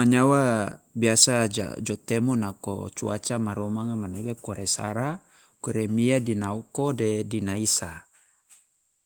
manyawa biasa ja jo temo nako cuaca ma romanga manege kore sara, kore mie, dina oko, de dina isa.